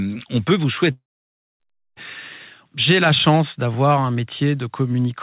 euh, on peut vous souhaiter j'ai la chance d'avoir un métier de communicant